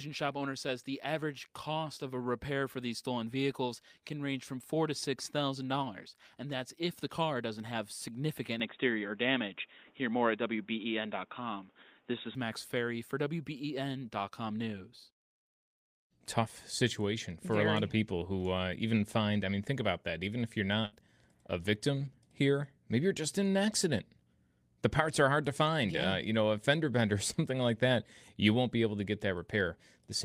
shop owner says the average cost of a repair for these stolen vehicles can range from four to six thousand dollars, and that's if the car doesn't have significant exterior damage. Hear more at WBEN.com. This is Max Ferry for WBEN.com News. Tough situation for very. a lot of people who uh, even find, I mean, think about that. Even if you're not a victim here, maybe you're just in an accident the parts are hard to find. Yeah. Uh, you know, a fender bender or something like that, you won't be able to get that repair the same